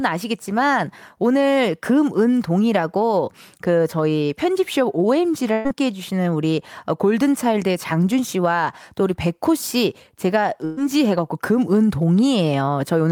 아시겠지만, 오늘 금, 은, 동이라고 그 저희 편집쇼 OMG를 함께 해주시는 우리 어, 골든차일드의 장준 씨와 또 우리 백호 씨, 제가 은지 해갖고 금, 은, 동이에요. 저희 오늘